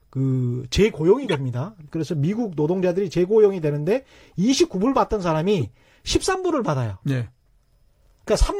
그 재고용이 됩니다. 그래서 미국 노동자들이 재고용이 되는데 29불 받던 사람이 13불을 받아요. 네. 그러니까 3만